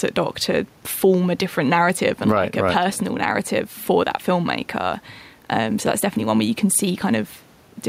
doc to form a different narrative and right, like a right. personal narrative for that filmmaker. Um, so that's definitely one where you can see kind of